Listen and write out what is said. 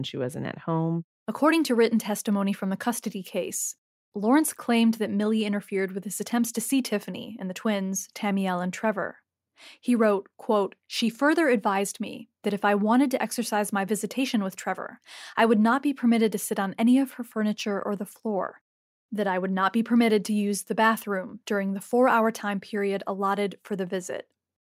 she wasn't at home. According to written testimony from the custody case, Lawrence claimed that Millie interfered with his attempts to see Tiffany and the twins, Tamiel and Trevor. He wrote, quote, She further advised me that if I wanted to exercise my visitation with Trevor, I would not be permitted to sit on any of her furniture or the floor, that I would not be permitted to use the bathroom during the four hour time period allotted for the visit.